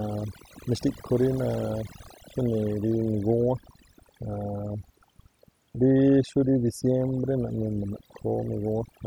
mixtiꞌkhu rí naa- xúnii- rí migúwán aann- rí xú rí disiémbré naꞌni ma̱ndaꞌkhoo ú migúwán